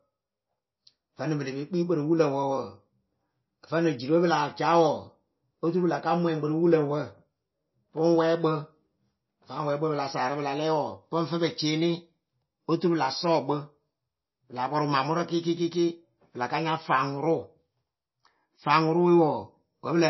vǝ nɨŋ pɨ le pe kpii kpɨ rɨ wulǝŋwǝ wǝǝ vǝnɨŋ jirǝ we pɨ lah caa wǝǝ oturu pɨ la ka mwɛŋkpǝ rɨ wulǝŋwǝ pɨŋ wɛɛ kpɨ vaŋ wɛɛ kpɨ pɨ la saarɨ pɨ la lɛ wǝǝ pɨ ŋ fɨ pǝ cɩɩnɩ oturu pɨ la sɔɔ kpɨ pɨ la pɔrʊ mamʊrǝ kɩɩkɩ kɩɩkɩ pɨ la ka nya faŋwʊrʊ faŋwʊrʊwe wǝǝ wǝ́ pɨ lǝɦ